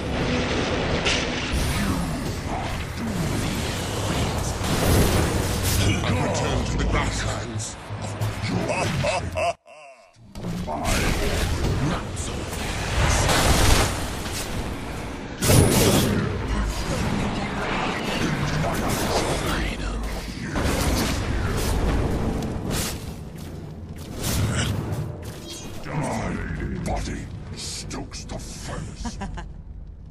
and return to the grasslands of